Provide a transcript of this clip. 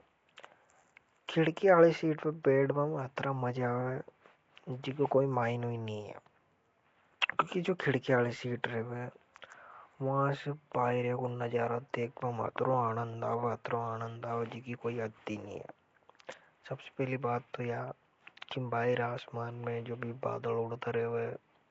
खिड़की आले सीट पर बेड़ में हम अत्रा मजा आवे जिको कोई माई नहीं। क्योंकि जो खिड़के आले सीट रहे हैं वहां से बाहरे को नजारा देख पर अत्रों आनंद आाव आत्रों आनंदाव जी की कोई हद्दी नहीं है। अब सबसे पहली बात तो या कि बाहरे आसमान में जो भी बादल उड़ता रहे हैं